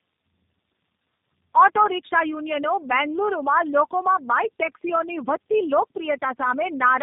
auto rickshaw યુનિયનો બેંગલુરુમાં લોકોમાં બાઇક ટેક્સીઓની વધતી લોકપ્રિયતા સામે